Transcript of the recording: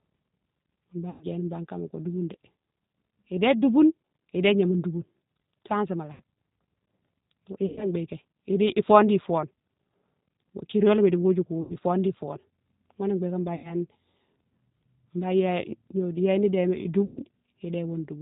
bane djéni bane kama go douboune dé. Idé douboune, idé gnama douboune, sansimalé, bigué idi fone di fone criolema id " woudjou kou ifone di fone ghounné bigué bane yéne yéni déma idouboune idé wou douboune,